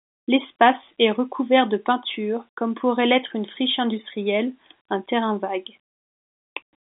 L'espace et recouvert de peinture comme pourrait l'être une friche industrielle, un terrain vague.